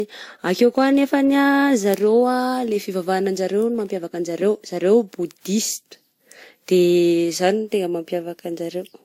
akeo koa anefany ah zareo ah le fivavahana anjareo no mampiavaka anjareo, zareo boudhiste, de zany ny tegna mampiavaka anjareo.